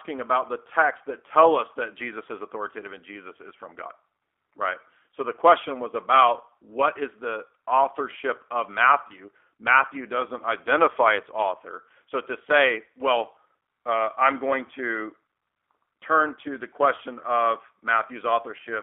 about the texts that tell us that Jesus is authoritative and Jesus is from God, right? So the question was about what is the authorship of Matthew Matthew doesn't identify its author. So to say, well, uh, I'm going to turn to the question of Matthew's authorship